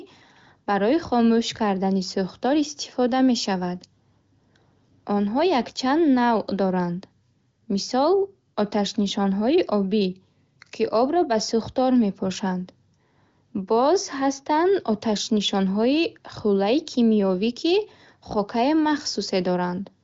барои хомӯш кардани сӯхтор истифода мешавад. Онҳо якчанд навъ доранд. Мисол, оташнишонҳои обӣ, ки обро ба сӯхтор мепошанд. Боз ҳастанд оташнишонҳои хӯлаи кимиёвӣ, ки хокаи махсусе доранд.